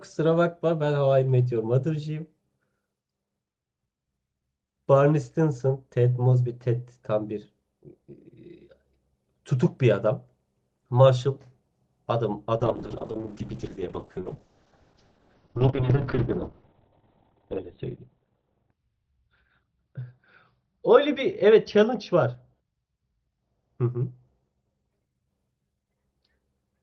kusura bakma ben How I Met Your Mother'cıyım. Barney Stinson, Ted Mosby, Ted tam bir tutuk bir adam. Marshall adam adamdır. Adamın dibidir diye bakıyorum. Robin'e de kırgınım. Öyle söyleyeyim. Öyle bir evet challenge var. Hı hı.